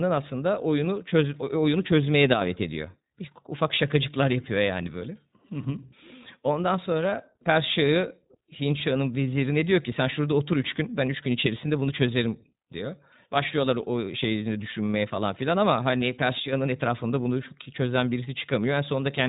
aslında oyunu çöz oyunu çözmeye davet ediyor bir ufak şakacıklar yapıyor yani böyle. Ondan sonra Pers Şahı Hint Şahı'nın vezirine diyor ki sen şurada otur üç gün ben üç gün içerisinde bunu çözerim diyor. Başlıyorlar o şeyini düşünmeye falan filan ama hani Pers etrafında bunu çözen birisi çıkamıyor. En sonunda kendi